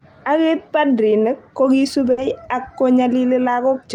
Agit padrinik ko ki subei ak konyalili lagokchok.